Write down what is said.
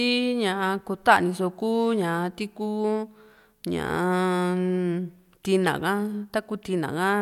ti ña kotani só kú ti kuu ñaa tina ka taku tina ka